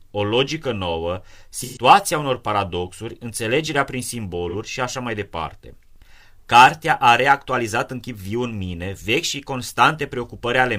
o logică nouă, situația unor paradoxuri, înțelegerea prin simboluri și așa mai departe. Cartea a reactualizat în chip viu în mine vechi și constante preocupări ale